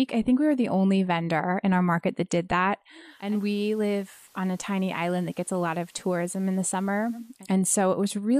I think we were the only vendor in our market that did that. And we live on a tiny island that gets a lot of tourism in the summer. And so it was really